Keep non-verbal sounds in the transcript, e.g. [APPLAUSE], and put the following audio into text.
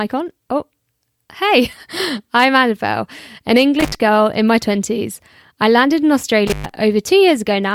mic on? Oh, hey, [LAUGHS] I'm Annabelle, an English girl in my 20s. I landed in Australia over two years ago now,